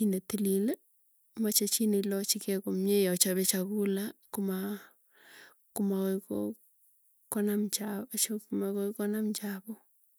netilili. Moche chii neilachikei komie yochope chakula, kumaa kumagoi ko konam chapuuk.